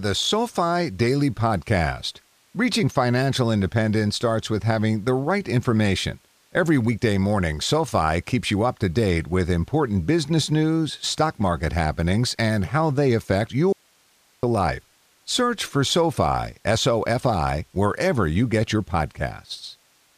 the SoFi Daily Podcast. Reaching financial independence starts with having the right information. Every weekday morning, SoFi keeps you up to date with important business news, stock market happenings, and how they affect your life. Search for SoFi, S O F I, wherever you get your podcasts.